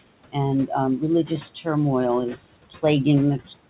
and um, religious turmoil is plaguing the